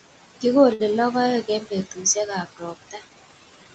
Kikole logoek eng' petushek ab ropta